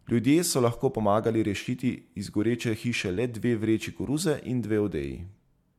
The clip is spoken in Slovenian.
Ljudje so lahko pomagali rešiti iz goreče hiše le dve vreči koruze in dve odeji.